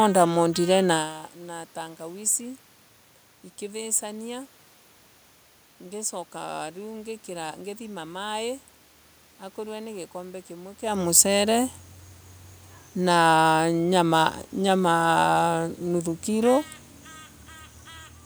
modire modire na tongawizi. ikivasana. ngisoka riu ngithima mai akorwa ni gikombe kimwe kia mucere na nyama Nyamaa nuthu kilo.